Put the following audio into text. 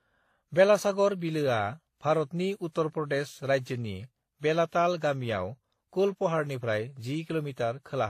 बेलासागर बिलोआ (Belasagar Lake) भारतनि उत्तर प्रदेश राज्योनि बेलाताल गामियाव कुलपहाड़निफ्राय 10 किमी खोलाहा